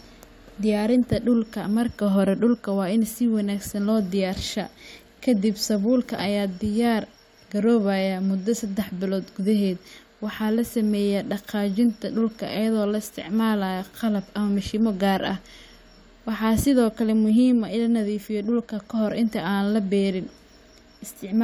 Diyaarinta Dhulka, Marka hore, dhulka waa in si wanaagsan loo diyaarshaa. Kadib sabulka ayaa diyar garobayuaaa mudo sedex bilod gudaxed. Waxaa la sameeyaa dhaqaajinta dhulka iyadoo la isticmaalo qalab ama mashiinno gaar ah. Waxaa sidoo kale muhiim ah in la nadiifiyo dhulka ka hor inta aan la beerin. Isticmaalka